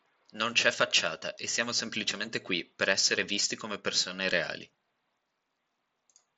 Non c'è facciata e siamo semplicemente qui per essere visti come persone reali.